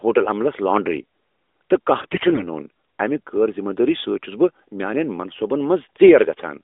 Hotel عملس laundry, تہٕ کانہہ تہِ چُھنہٕ نوٚن ۔امہِ غیر ذِمہٕ دٲری سٕتۍ چُھس بہٕ میانین منصوبن منز ژیر گژھان ۔